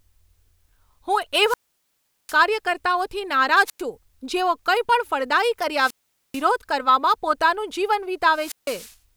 હું કાર્યકર્તાઓથી નારાજ છું, જેઓ કંઈ પણ ફળદાયી કર્યા વિરોધ કરવામાં પોતાનું જીવન વિતાવે